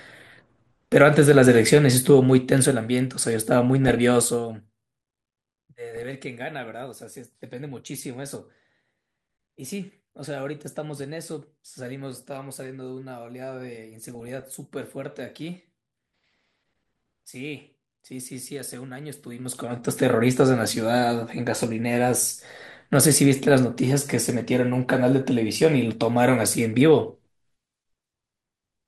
pero antes de las elecciones estuvo muy tenso el ambiente, o sea, yo estaba muy nervioso de, de ver quién gana, ¿verdad? O sea, sí es- depende muchísimo eso. Y sí, o sea, ahorita estamos en eso, salimos, estábamos saliendo de una oleada de inseguridad súper fuerte aquí. Sí, sí, sí, sí. Hace un año estuvimos con actos terroristas en la ciudad, en gasolineras. No sé si viste las noticias que se metieron en un canal de televisión y lo tomaron así en vivo.